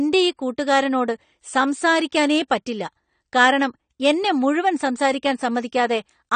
എന്‍റെയീ കൂട്ടുകാരനോട്‌ സംസാരിക്കാനേ പറ്റില്ല., കാരണം എന്നെ മുഴുവൻ സംസാരിക്കാൻ സമ്മതിക്കാതെ